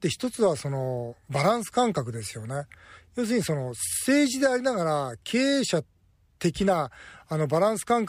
て、一つはその、バランス感覚ですよね。要するにその、政治でありながら、経営者的な、あの、バランス感